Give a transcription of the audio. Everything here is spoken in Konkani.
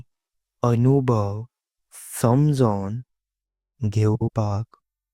अनुभाव समजोवपाक